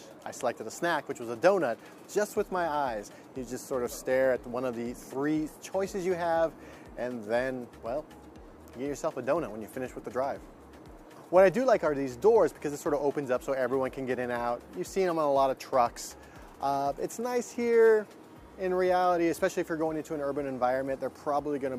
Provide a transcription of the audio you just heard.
I selected a snack, which was a donut, just with my eyes. You just sort of stare at one of the three choices you have, and then, well, you get yourself a donut when you finish with the drive. What I do like are these doors because it sort of opens up so everyone can get in and out. You've seen them on a lot of trucks. Uh, it's nice here in reality, especially if you're going into an urban environment, they're probably gonna